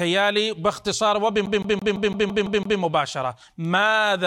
كيالي باختصار وبمباشرة ماذا